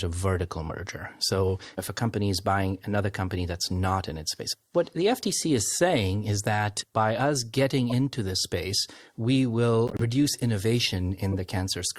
a vertical merger. So if a company is buying another company that's not in its space. What the FTC is saying is that by us getting into this space, we will reduce innovation in the cancer